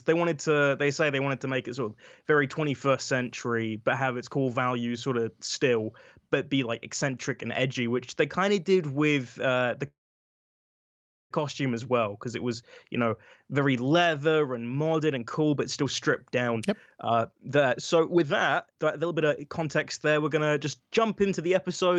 they wanted to. They say they wanted to make it sort of very 21st century, but have its core values sort of still, but be like eccentric and edgy, which they kind of did with uh, the costume as well, because it was you know very leather and modded and cool, but still stripped down. Yep. Uh, there. So with that, that little bit of context there, we're going to just jump into the episode